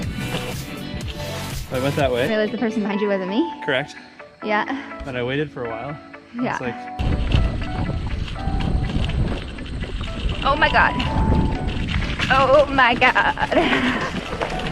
I went that way. realized the person behind you wasn't me? Correct. Yeah. But I waited for a while. Yeah. Like... Oh my god. Oh my god.